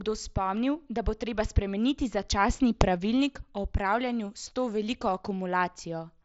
kdo spomnil, da bo treba spremeniti začasni pravilnik o upravljanju s to veliko akumulacijo?